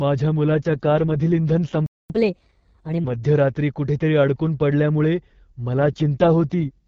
माझ्या मुलाच्या कारमधील इंधन संपले आणि मध्यरात्री कुठेतरी अडकून पडल्यामुळे मला चिंता होती.